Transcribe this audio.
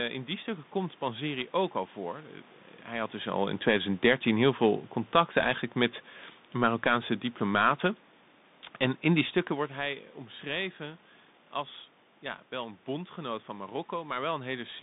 in die stukken komt Panzeri ook al voor. hij had dus al in 2013 heel veel contacten eigenlijk met Marokkaanse diplomaten. En in die stukken wordt hij omschreven als ja, wel een bondgenoot van Marokko, maar wel een hele